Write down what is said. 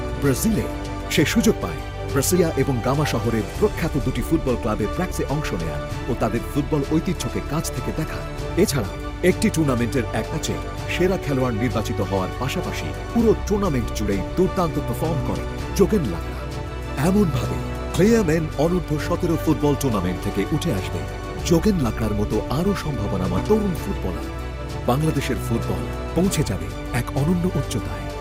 ব্রাজিলে সে সুযোগ পায় ব্রাসিলিয়া এবং গামা শহরের প্রখ্যাত দুটি ফুটবল ক্লাবে প্র্যাকটিসে অংশ নেয়ার ও তাদের ফুটবল ঐতিহ্যকে কাছ থেকে দেখার এছাড়া একটি টুর্নামেন্টের এক ম্যাচে সেরা খেলোয়াড় নির্বাচিত হওয়ার পাশাপাশি পুরো টুর্নামেন্ট জুড়েই দুর্দান্ত পারফর্ম করে যোগেন লাকড়া এমনভাবে ক্লেয়ারম্যান অনূর্ধ্ব সতেরো ফুটবল টুর্নামেন্ট থেকে উঠে আসবে যোগেন লাকড়ার মতো আরও সম্ভাবনাময় তরুণ ফুটবলার বাংলাদেশের ফুটবল পৌঁছে যাবে এক অনন্য উচ্চতায়